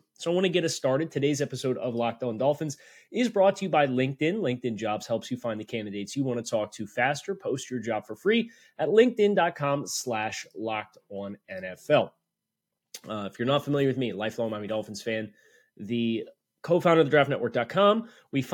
So, I want to get us started. Today's episode of Locked On Dolphins is brought to you by LinkedIn. LinkedIn Jobs helps you find the candidates you want to talk to faster. Post your job for free at LinkedIn.com/slash Locked On NFL. Uh, if you're not familiar with me, lifelong Miami Dolphins fan, the co-founder of the DraftNetwork.com, we